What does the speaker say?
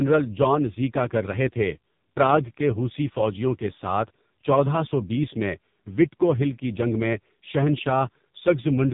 general Jan Zizka کر رہے تھے، پراگ کے ہُوسی فوجیوں کے ساتھ، چودہ سو بیس میں وِٹکو ہل کی جنگ میں شہنشاہ سگسمنڈ